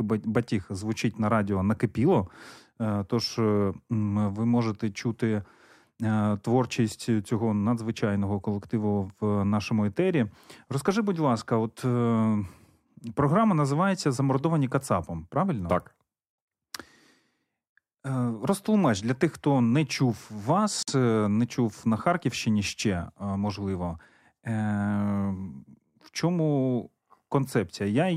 і батіг звучить на радіо накипіло. Е, тож е, ви можете чути е, творчість цього надзвичайного колективу в нашому етері. Розкажи, будь ласка, от програма називається Замордовані Кацапом, правильно? Так. Розтлумач для тих, хто не чув вас, не чув на Харківщині ще, можливо. В чому концепція. Я